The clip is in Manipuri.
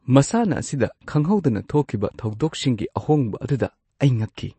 ꯃꯁꯥꯟꯅ ꯑꯁꯤꯗ ꯈꯪꯍꯧꯗꯅ ꯊꯣꯛꯈꯤꯕ ꯊꯧꯗꯣꯛꯁꯤꯡꯒꯤ ꯑꯍꯣꯡꯕ ꯑꯗꯨꯗ ꯑꯩ ꯉꯛꯈꯤ꯫